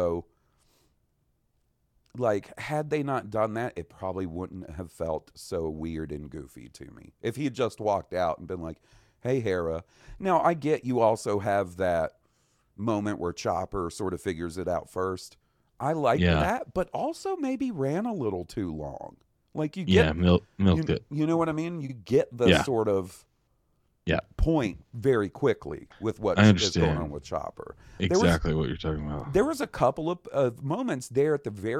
like had they not done that it probably wouldn't have felt so weird and goofy to me if he had just walked out and been like hey hera now i get you also have that moment where chopper sort of figures it out first i like yeah. that but also maybe ran a little too long like you get yeah milk, milked you, it you know what i mean you get the yeah. sort of yeah. point very quickly with what is going on with Chopper. Exactly was, what you're talking about. There was a couple of, of moments there at the very